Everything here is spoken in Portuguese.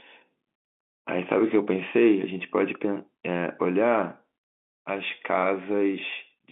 Aí sabe o que eu pensei? A gente pode pen- é, olhar as casas